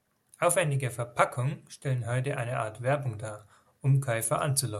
Aufwendige Verpackungen stellen heute eine Art Werbung dar, um Käufer anzulocken.